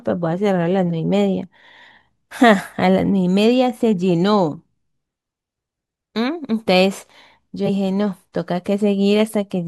pues voy a cerrar a las 9 y media. Ja, a las 9 y media se llenó. ¿m? Entonces yo dije, no, toca que seguir hasta que